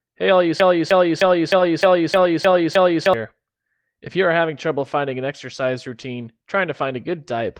Hey, all you here. If you are having trouble finding an exercise routine, trying to find a good diet